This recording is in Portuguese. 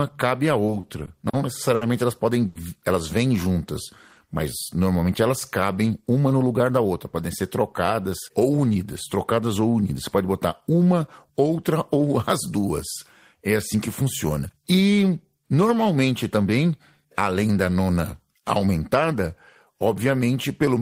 cabe a outra. Não necessariamente elas podem, elas vêm juntas, mas normalmente elas cabem uma no lugar da outra, podem ser trocadas ou unidas, trocadas ou unidas. Você pode botar uma, outra ou as duas. É assim que funciona. E normalmente também além da nona aumentada, obviamente pelo